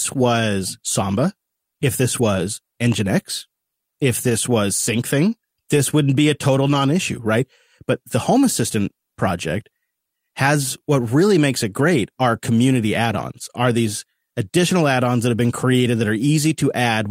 was Samba, if this was Nginx, if this was Syncthing, this wouldn't be a total non issue, right? But the Home Assistant project has what really makes it great are community add ons, are these additional add ons that have been created that are easy to add